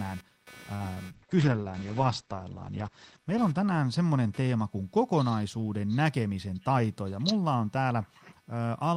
tänään – Ähm, kysellään ja vastaillaan. Ja meillä on tänään semmoinen teema kuin kokonaisuuden näkemisen taito, ja mulla on täällä